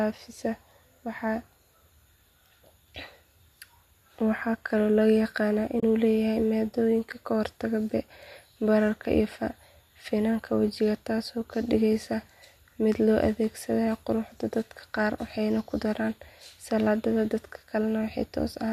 waxaa kaloo lagu yaqaan inuu leeyahay maaddooyin ka hortaga bararka iyo finanka wajiga taasoo ka dhigaysa mid loo adeegsado quruxda dadka qaar waxay ku daraan saladhka dadka kalena si toos ah